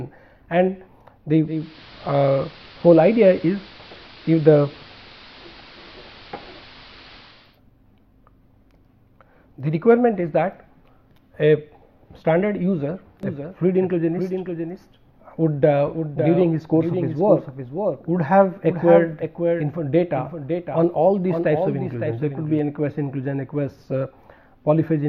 and the uh, whole idea is if the the requirement is that a standard user a fluid inclusionist would uh, during his course of his work would have acquired data on all these types of inclusions. There could be an aqueous inclusion, aqueous uh, polyphase